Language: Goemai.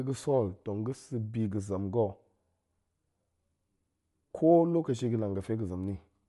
ga̱ sool, tong ga̱ sa̱ bi ga̱ zem ga̱, ko lakoshi ga̱nang ga̱ fe ga̱ zem ni.